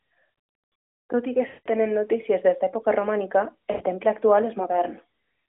Tot i que tenen notícies des d'època romànica, temple actual és modern.